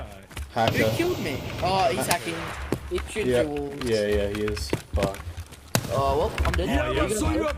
die? Hacker. Who killed me? Oh, he's hacking. It should yeah. Yeah, yeah, he is. Fuck. Oh, well, I'm dead. Я вас уёбков